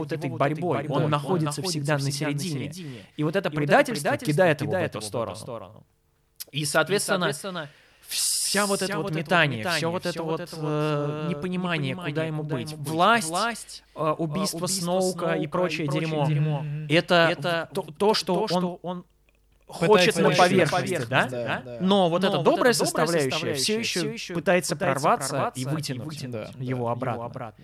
его вот этой борьбой. Он находится всегда на середине. И вот это предательство кидает его в эту сторону. И, соответственно, вся вот это вот метание, все вот это вот э, непонимание, куда ему быть. Власть, Э, убийство Сноука и прочее дерьмо. Mm-hmm. Это то, то, что он хочет решить. на поверхности, да? да? Но вот эта добрая составляющая все еще пытается прорваться и вытянуть да. его обратно.